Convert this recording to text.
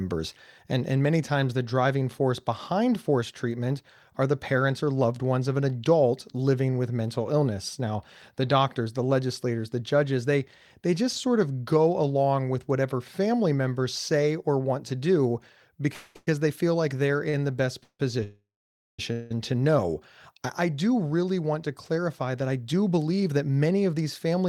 members. And, and many times the driving force behind forced treatment are the parents or loved ones of an adult living with mental illness. Now, the doctors, the legislators, the judges, they they just sort of go along with whatever family members say or want to do because they feel like they're in the best position to know. I, I do really want to clarify that I do believe that many of these family